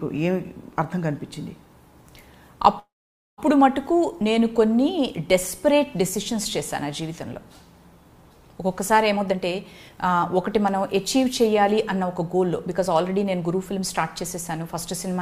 ఏం అర్థం కనిపించింది అప్పుడు మటుకు నేను కొన్ని డెస్పరేట్ డెసిషన్స్ చేశాను నా జీవితంలో ఒక్కొక్కసారి ఏమవుద్దంటే ఒకటి మనం అచీవ్ చేయాలి అన్న ఒక గోల్ బికాజ్ ఆల్రెడీ నేను గురు ఫిల్మ్ స్టార్ట్ చేసేసాను ఫస్ట్ సినిమా